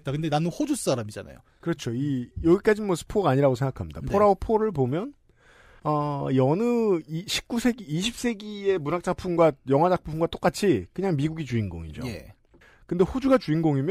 근데 나는 호주 사람이잖아요. 그렇죠. 이 여기까지는 뭐 스포가 아니라고 생각합니다. 네. 폴아웃 4를 보면 어, 여느 19세기, 20세기의 문학 작품과 영화 작품과 똑같이 그냥 미국이 주인공이죠. 예. 근데 호주가 주인공이면